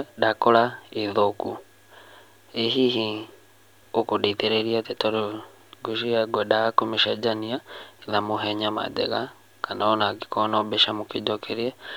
ndakora ĩthũku, ĩ hihi ũkũndeithĩrĩria atíĩ tondũ gũiciria kwendaga kũmĩcenjania na mũhe nyama njega kana o nangĩkorwo nĩ mbeca mũnjokerie